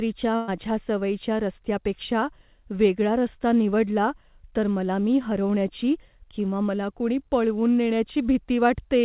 रात्रीच्या माझ्या सवयीच्या रस्त्यापेक्षा वेगळा रस्ता निवडला तर मला मी हरवण्याची किंवा मला कुणी पळवून नेण्याची भीती वाटते.